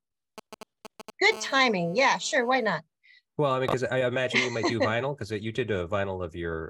Good timing. Yeah, sure. Why not? Well, I mean, because I imagine you might do vinyl because you did a vinyl of your